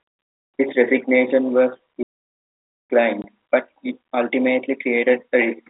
This resignation was declined, but ultimately created a rift.